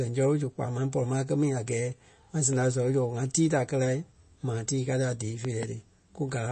sɛŋ sɔlɔ ɓɔ zu kpaa máŋ pɔri ma e kɛ́ mi a gɛɛ ŋa sɛŋ da sɔlɔ ɓo zu or ŋa tíi ta kɛ́ la maa tíi kaa ti a dii feerɛ ti. Kú gára